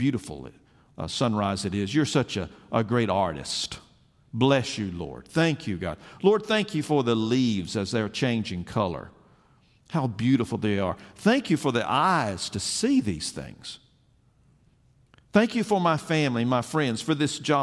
beautiful uh, sunrise it is. You're such a, a great artist. Bless you, Lord. Thank you, God. Lord, thank you for the leaves as they're changing color. How beautiful they are. Thank you for the eyes to see these things. Thank you for my family, my friends, for this